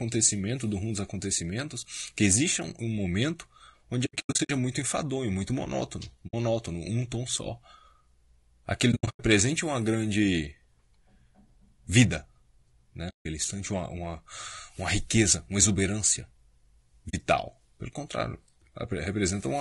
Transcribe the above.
acontecimento, do rumo dos acontecimentos, que exista um, um momento onde aquilo seja muito enfadonho, muito monótono, monótono, um tom só. Aquilo não represente uma grande vida, né? naquele instante, uma, uma, uma riqueza, uma exuberância vital. Pelo contrário, representa